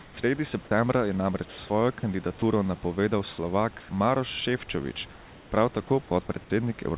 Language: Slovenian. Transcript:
Sredi septembra je namreč svojo kandidaturo napovedal Slovak Maroš Šefčovič, prav tako podpredsednik